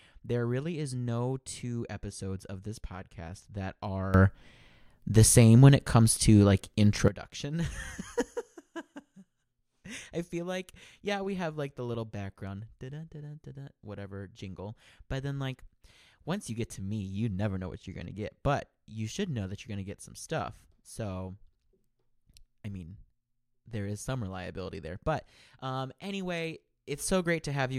there really is no two episodes of this podcast that are the same when it comes to like introduction. I feel like, yeah, we have like the little background, whatever jingle. But then, like, once you get to me, you never know what you're going to get. But you should know that you're going to get some stuff. So, I mean, there is some reliability there. But um, anyway, it's so great to have you